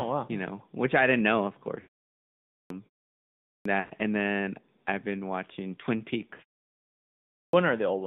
oh wow. You know, which I didn't know, of course. Um, so that, and then I've been watching Twin Peaks. one or the old